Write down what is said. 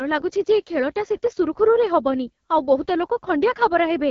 ଲାଗୁଛି ଯେ ଏ ଖେଳଟା ସେତେ ସୁରୁଖୁରୁରେ ହବନି, ଆଉ ବହୁତ ଲୋକ ଖଣ୍ଡିଆ ଖାବରା ହେବେ ।